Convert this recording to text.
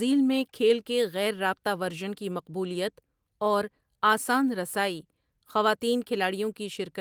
میں کھیل کے غیر رابطہ ورژن کی مقبولیت اور 'آسان رسائی' خواتین کھلاڑیوں کی شرکت